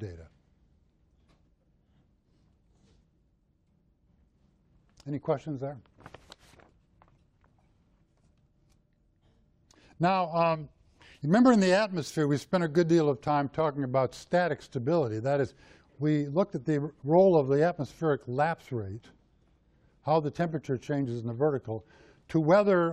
data. Any questions there? Now, um, Remember in the atmosphere, we spent a good deal of time talking about static stability. That is, we looked at the role of the atmospheric lapse rate, how the temperature changes in the vertical, to whether